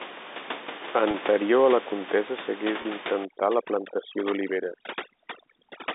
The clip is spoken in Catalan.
Anterior a la contesa, s'hagué d'intentar la plantació d'oliveres.